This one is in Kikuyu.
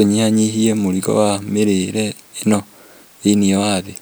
tũnyihanyihie mũrigo wa mĩrimũ ĩno thĩ-inĩ wa thĩ.